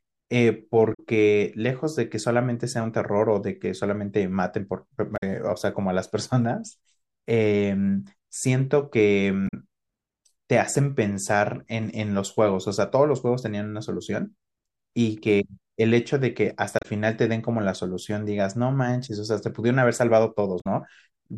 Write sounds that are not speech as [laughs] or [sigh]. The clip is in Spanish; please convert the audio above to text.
eh, porque lejos de que solamente sea un terror o de que solamente maten por, eh, o sea, como a las [laughs] personas, eh, siento que mm, te hacen pensar en, en los juegos, o sea, todos los juegos tenían una solución y que el hecho de que hasta el final te den como la solución, digas, no manches, o sea, te pudieron haber salvado todos, ¿no?